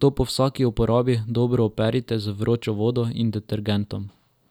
po vsaki uporabi dobro operite z vročo vodo in detergentom.